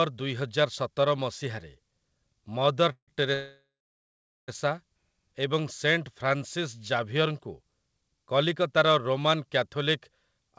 ଦୁଇହଜାର ସତର ମସିହାରେ, ମଦର୍ ଟେରେସା ଏବଂ ସେଣ୍ଟ ଫ୍ରାନ୍ସିସ୍ ଜାଭିୟର୍‌ଙ୍କୁ କଲିକତାର ରୋମାନ୍ କ୍ୟାଥୋଲିକ୍ ଆର୍କିଡିଓସିସ୍‌ର